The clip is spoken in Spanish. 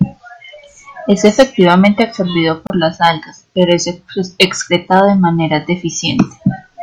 Es efectivamente absorbido por las algas, pero es excretado de manera deficiente.